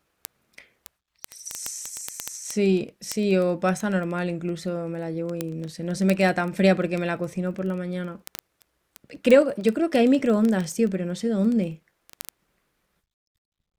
Sí, sí, o pasta normal incluso me la llevo y no sé, no se me queda tan fría porque me la cocino por la mañana. Creo, yo creo que hay microondas, tío, pero no sé dónde.